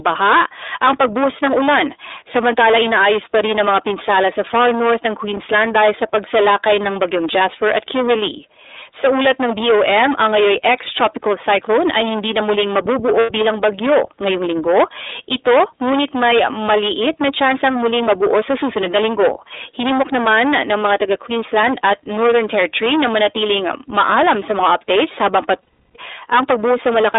baha ang pagbuhos ng ulan. Samantala inaayos pa rin ang mga pinsala sa far north ng Queensland dahil sa pagsalakay ng bagyong Jasper at Kirrily. Sa ulat ng BOM, ang ngayoy ex-tropical cyclone ay hindi na muling mabubuo bilang bagyo ngayong linggo. Ito, ngunit may maliit na tsansang muling mabuo sa susunod na linggo. Hinimok naman ng mga taga Queensland at Northern Territory na manatiling maalam sa mga updates habang patuloy ang pagbuhos ng malakas